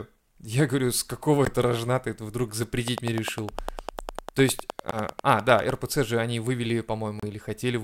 я говорю, с какого это рожна ты вдруг запретить мне решил? То есть, а, а да, РПЦ же они вывели, по-моему, или хотели